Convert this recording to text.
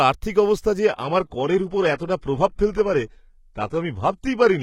আর্থিক অবস্থা যে আমার করের ওপর এতটা প্রভাব ফেলতে পারে তা তো আমি ভাবতেই পারিনি!